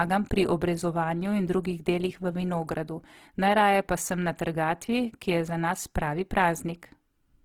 pomagam pri obrezovanju in drugih delih v vinogradu, najraje pa sem na trgatvi, ki je za nas pravi praznik.